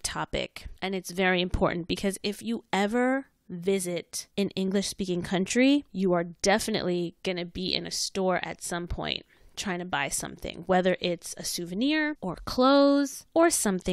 topic and it's very important because if you ever visit an English speaking country, you are definitely going to be in a store at some point trying to buy something, whether it's a souvenir or clothes or something